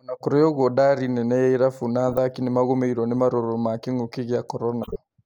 Ona kũrĩ ũguo ndari nene ya irabu na athaki nĩmagũmĩirwo nĩ marũrũ ma kĩng'ũki gĩa korona.